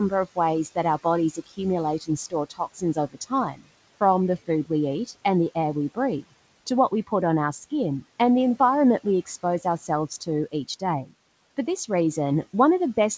of ways that our bodies accumulate and store toxins over time, from the food we eat and the air we breathe to what we put on our skin and the environment we expose ourselves to each day. For this reason, one of the best